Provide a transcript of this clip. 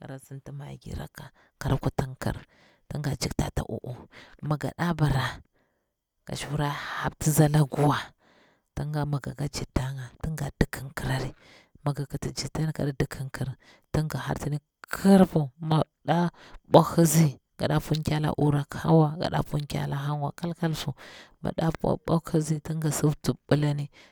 kara sinti maggirakka kara kurtinkir tinga jikta ata u'uwu, mi ga ɗa bara ka shura haptisi lagi wa tin mi gika cittanga tin ga dikin kirari, mi gi kiti cittan ka di kin kar tinga hartini kirippu, mi ɗa bwahisi gaɗa punkwala uwu rakkawa gaɗa punkwala hang wa, kal kal. miki ɗa ɓohizi tin gi si juɓɓulani